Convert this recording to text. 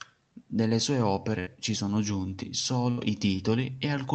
Delle sue opere ci sono giunti solo i titoli e alcuni